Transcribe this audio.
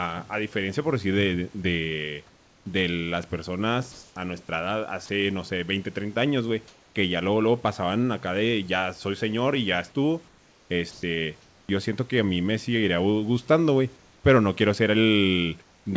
a, a, diferencia, por decir, de, de, de, las personas a nuestra edad, hace, no sé, 20, 30 años, güey, que ya luego, luego pasaban acá de ya soy señor y ya es tú. Este, yo siento que a mí me seguiría gustando, güey, pero no quiero ser el. No,